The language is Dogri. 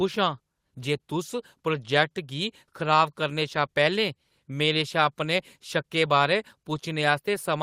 आं जे तुस प्रोजैक्ट गी खराब करने शा पैह्‌लें मेरे शा अपने शक्कें बारै पुच्छने आस्तै समां